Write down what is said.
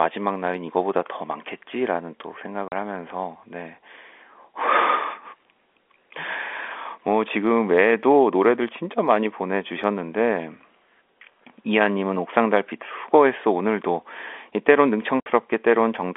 마지막 날인 이거보다 더 많겠지라는 또 생각을 하면서, 네. 뭐 지금 외에도 노래들 진짜 많이 보내주셨는데 이하님은 옥상 달빛 수고했어 오늘도 이 때론 능청스럽게 때론